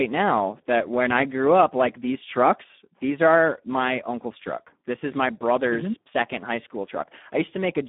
now that when I grew up, like these trucks, these are my uncle's truck. This is my brother's mm-hmm. second high school truck. I used to make a